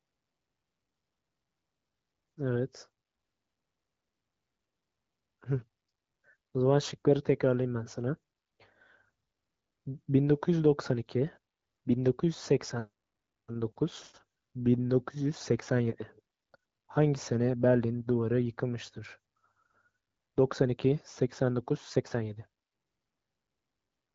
Evet. O zaman şıkları tekrarlayayım ben sana. 1992, 1989, 1987. Hangi sene Berlin duvarı yıkılmıştır? 92, 89, 87.